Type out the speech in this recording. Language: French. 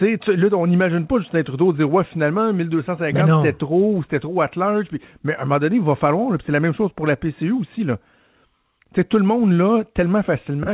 là, on n'imagine pas Justin Trudeau dire Ouais, finalement, 1250, ben c'était trop, c'était trop at mais à un moment donné, il va falloir. C'est la même chose pour la PCU aussi. Là tout le monde là tellement facilement